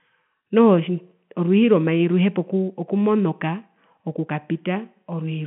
noho rwiihi romaihi ruhepa okumonoka okukapita orwiihi